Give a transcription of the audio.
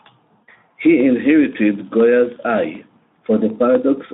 He inherited Goya's eye for the paradox